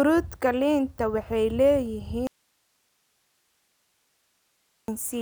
Furuutka liinta waxay leeyihiin C.